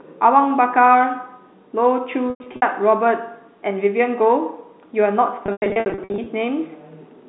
Awang Bakar Loh Choo Kiat Robert and Vivien Goh you are not familiar with these names